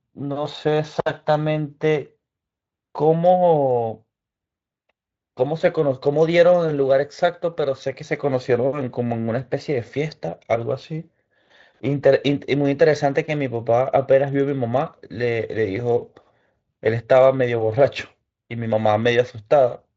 no sé exactamente cómo, cómo se cono- cómo dieron el lugar exacto, pero sé que se conocieron en- como en una especie de fiesta, algo así. Inter- in- y muy interesante que mi papá apenas vio a mi mamá, le, le dijo, él estaba medio borracho y mi mamá medio asustada